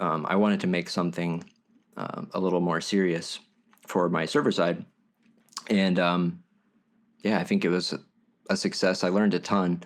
um, I wanted to make something uh, a little more serious for my server side. And um, yeah, I think it was a success. I learned a ton.